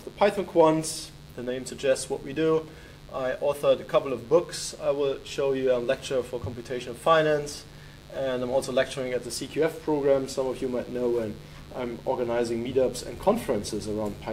the Python Quants. The name suggests what we do. I authored a couple of books. I will show you a lecture for computational finance. And I'm also lecturing at the CQF program. Some of you might know when I'm organizing meetups and conferences around